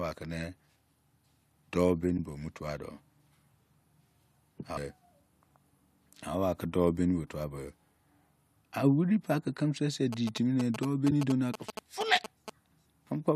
owakene dou beni bo mu tua do ah owakemu dou beni bo tua be amir pake keme sese ditimine dou beni duo na kumu duleh keme kpo